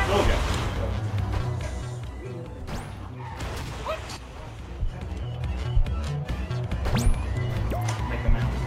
okay.